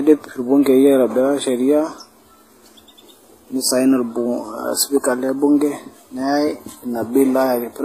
tenidip irbungei aitobira sheriaa, nesaini osipika lebunge neyai Ina bill ayaki